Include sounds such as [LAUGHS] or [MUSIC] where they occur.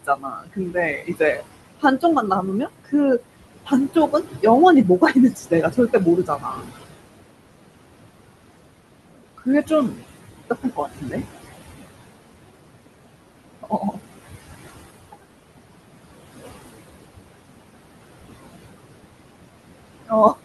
있잖아. 근데 이제 반쪽만 남으면 그 반쪽은 영원히 뭐가 [LAUGHS] 있는지 내가 절대 모르잖아. 어, 그게 좀 답답할 것 같은데? [LAUGHS] 어, 어. 어.